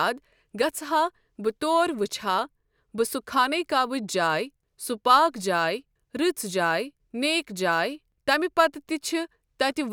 گژھٕ ہا بہٕ تور وٕچھ ہا بہٕ سۄ خانہ کعبٕچ جاے سۄ پاک جاے رٕژ جاے نیک جاے تمہِ پَتہٕ تہِ چھِ تَتہِ